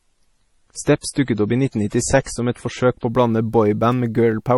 Steps dukket opp i 1996 som et forsøk på å blande boyband med girlpower.